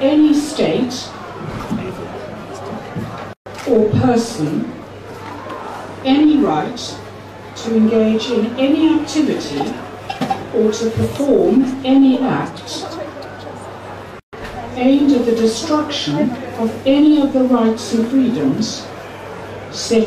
any state or person any right to engage in any activity or to perform any act aimed at the destruction of any of the rights and freedoms set